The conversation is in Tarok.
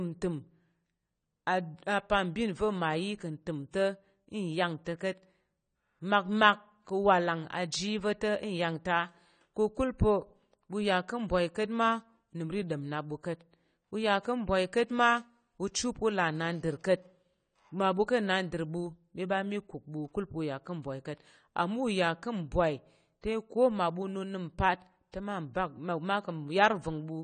ntəm ada apambin va̱ ma yi ka̱ təm to nyam to ka̱t makmak ka̱ awalang aji yi va̱ to iyang ta ka̱kul pa̱ ɓu ya ka̱ mbwai ka̱t ma unəm ro idan nnap ɓu ka̱t ɓu ya ka̱ mbwai ka̱t ma uchu pa̱ là nnandər ka̱t mmaɓu ka̱ nnandər ɓu mi ɓa mi kak ɓu kul ɓu̱ ya ka̱ mbwai ka̱t ama uya ka̱ mbwai te ko mmabu nəm mpat te mma bak ma ma ka̱ yar nva̱ng ɓu.